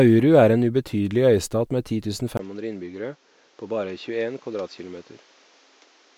Nauru er en ubetydelig øystat med 10.500 innbyggere, på bare 21 kvadratkilometer.